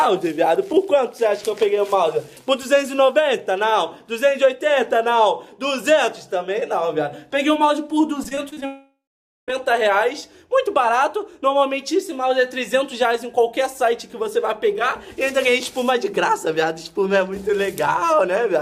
mouse, viado, por quanto você acha que eu peguei o mouse? Por 290? Não. 280? Não. 200? Também não, viado. Peguei o mouse por 250 reais, muito barato. Normalmente esse mouse é 300 reais em qualquer site que você vai pegar e ainda ganhei espuma de graça, viado. Espuma é muito legal legal, né, viado?